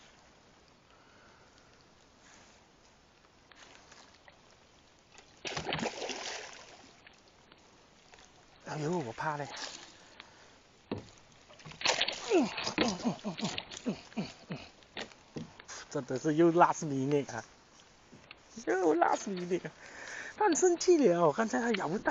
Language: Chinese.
哎呦，我怕嘞！嗯嗯嗯嗯嗯嗯嗯，真的是又拉死你恋啊，又拉屎迷恋，他生气了，刚才他咬不